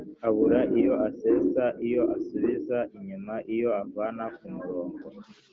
abura iyo asesa: iyo isubiza inyuma, iyo avana ku murongo